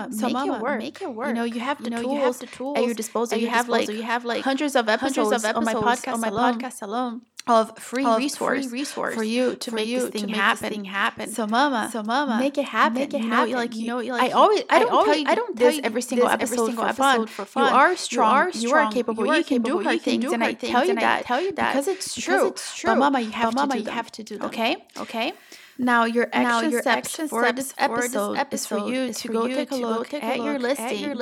so mama make it work you know you have the tools at your disposal you have like hundreds of episodes on my podcast alone of free resource for you to make this thing happen so mama make it happen you know like you I always I don't tell you this every single episode for fun. You are strong, you are capable, you can do hard things and I tell you that because it's true. But mama, you have to do them, okay? Now, your action steps for this episode is for you to go take a look at your